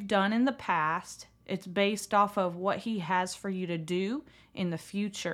done in the past. It's based off of what He has for you to do in the future.